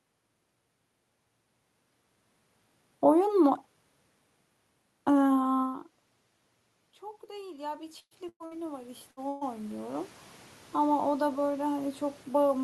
Oyun mu? Aa, çok değil ya bir çiftlik oyunu var işte onu oynuyorum. Ama o da böyle hani çok bağımlısı